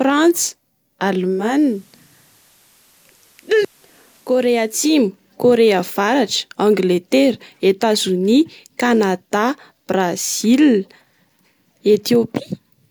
Frantsa, Allemagne, Corée atsimo, Corée avaratra ,Angletera, Etazonia, Canada, Brazil, Ethiopia Brazi-.